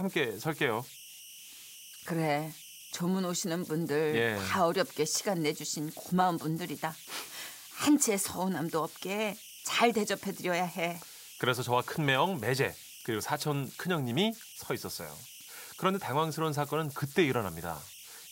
함께 설게요. 그래. 조문 오시는 분들 예. 다 어렵게 시간 내주신 고마운 분들이다. 한치의 서운함도 없게 잘 대접해드려야 해. 그래서 저와 큰매형 매제 그리고 사촌 큰형님이 서 있었어요. 그런데 당황스러운 사건은 그때 일어납니다.